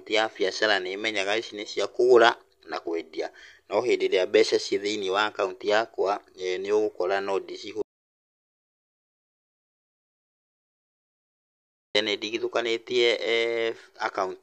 ya biacara nĩmenyaga ici nĩ cia kũgũra na kwendia. No, hĩndĩ ĩrĩa mbeca ciĩ thĩiniĩ wa akaunti yakwa, nĩũgũkora no ndĩcihũthĩre nĩndigithũkanĩtie akaunti